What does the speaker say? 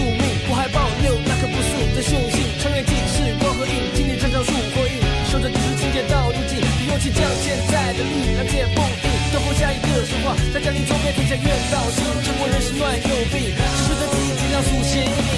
命，我还保留那颗不俗的雄心。穿越尽是光和影，经历战场树火影，守着自己的道路尽。用尽将现在的力量解封印，等候下一个神话。在降临终点，天下愿尽，心，掌握人生乱又定，只守着自己的初心。